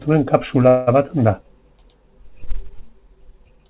dituen kapsula bat da.